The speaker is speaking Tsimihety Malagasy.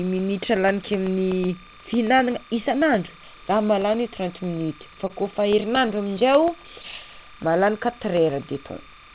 minitra laniko amin'ny fihignana isan'andro zah mahalany trente minute fa kôfa herignandro amizay o mahalany quatre heure de temps.